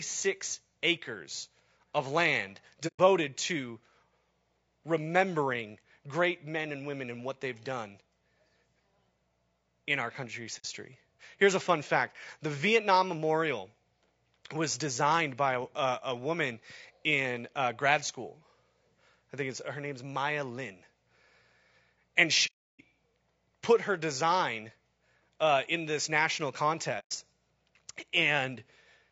acres of land devoted to remembering great men and women and what they've done in our country's history. Here's a fun fact the Vietnam Memorial was designed by a, a, woman in uh, grad school. I think it's, her name's Maya Lin and she put her design uh, in this national contest. And